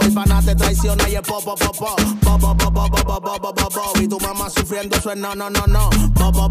te traiciona y es popo popo popo popo popo popo popo Y tu mamá sufriendo es no, no, no. no popo